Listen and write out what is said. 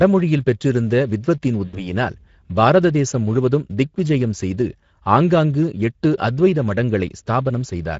வடமொழியில் பெற்றிருந்த வித்வத்தின் உதவியினால் பாரத தேசம் முழுவதும் திக்விஜயம் செய்து ஆங்காங்கு எட்டு அத்வைத மடங்களை ஸ்தாபனம் செய்தார்.